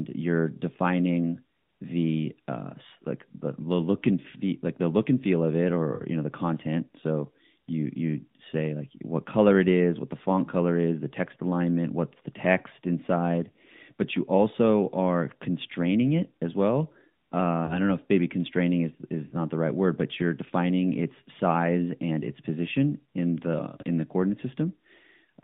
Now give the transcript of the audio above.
you're defining the uh, like the, the look and feel like the look and feel of it or you know the content so you you say like what color it is what the font color is the text alignment what's the text inside but you also are constraining it as well uh, don't know if maybe constraining is is not the right word but you're defining its size and its position in the in the coordinate system